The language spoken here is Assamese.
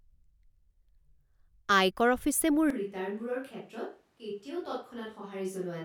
আয়কৰ অফিচে মোৰ ৰিটাৰ্ণবোৰৰ ক্ষেত্ৰত কেতিয়াও তৎক্ষণাৎ সঁহাৰি জনোৱা